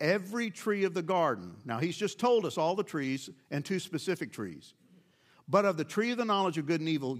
every tree of the garden. Now, he's just told us all the trees and two specific trees. But of the tree of the knowledge of good and evil,